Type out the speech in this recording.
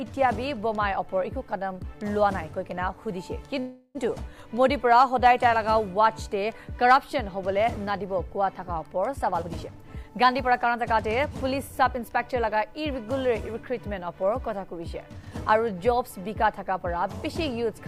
ইতিয়াবি বোমাই অপর ইকো কদম লওয়া নাই কোকনা খুদিছে কিন্তু মোদী পড়া সদায় তাই লাগা ওয়াচতে করাপশন হবলে না দিব কুয়া থাকা অপর সওয়াল খুদিছে গান্ধীপুৰা কৰ্ণাটকাতে পুলিচ চাব ইন্সপেক্টৰ লগা ইৰেগুলাৰ ৰিক্ৰুইটমেণ্ট অফৰ কথা কৈছে আৰু জবছ বিকা থকাৰ পৰা বেছি ইউথ